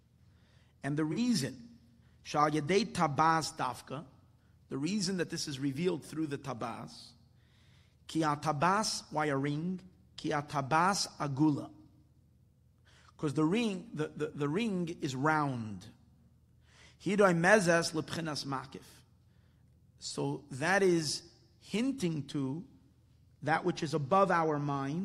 And the reason, shal yedei tabaz dafka, the reason that this is revealed through the tabas, ki tabas why a ring, ki tabas agula, because the ring, the, the, the ring is round. Hidoi mezes lepchinas makif. So that is hinting to that which is above our mind,